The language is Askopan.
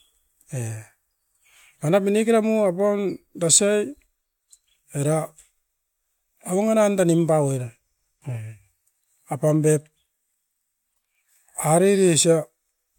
apauan